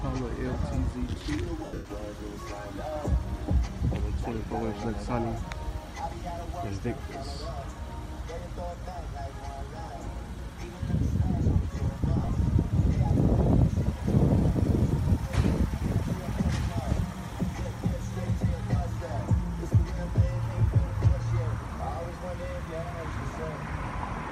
Impala LTZ2. 24 inch Lexani Invictus.